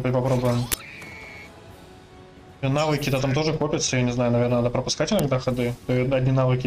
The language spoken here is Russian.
быть, попробуем. Навыки-то там тоже копятся, я не знаю, наверное, надо пропускать иногда ходы. Одни навыки